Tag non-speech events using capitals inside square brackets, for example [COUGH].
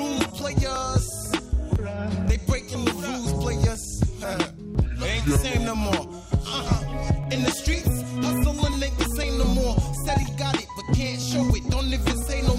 rules, players. They breaking the rules, players. [LAUGHS] ain't the same no more. Uh-huh. In the streets, hustling niggas ain't no more. Said he got it, but can't show it. Don't even say no